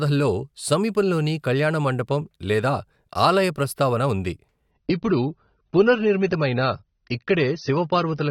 సమీపంలోని కళ్యాణమంటపం లేదా ఆలయ ప్రస్తావన ఉంది, ఇప్పుడు పునర్నిర్మితమైనా, ఇక్కడే శివ పార్వతుల